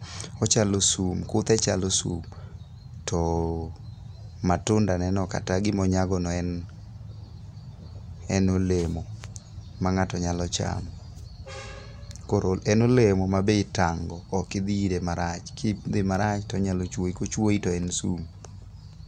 kutheno chalo sum to matundaneno kata gima onyagone en olemo mang'ato nyalo chamo, koro en olemo ma be itang' go ok idhi nire marach, kidhi marach to onyalo chuoyi to kochuoyi to en sum.